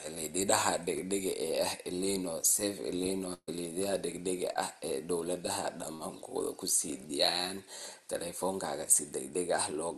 Xidhiidhada degdega ah ee El Niño Save El Niño xidhiidhyada degdega ah ee ay dawladaha degmadu ku sii daayaan teleefankaaga si degdeg ah loo